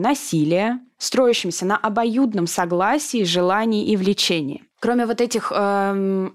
насилия, строящимися на обоюдном согласии, желании и влечении. Кроме вот этих эм,